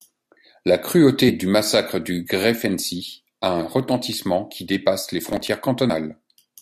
La cruauté du massacre du Greifensee a un retentissement qui dépasse les frontières cantonales.